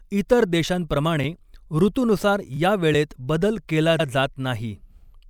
इतर देशांप्रमाणे ॠतूनुसार या वेळेत बदल केला जात नाही.